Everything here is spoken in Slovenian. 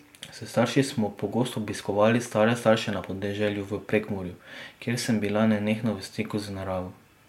S starši smo pogosto obiskovali stare starše na podeželju v Prekmurju, kjer sem bila nenehno v stiku z naravo.